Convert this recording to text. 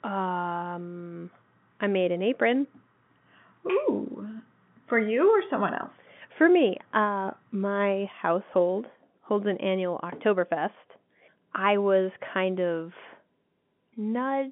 Um, I made an apron. Ooh, for you or someone else? For me, uh, my household holds an annual Oktoberfest. I was kind of nudged